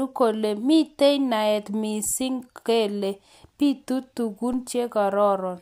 kole mitei naet missing kele bitu tukun chekororon.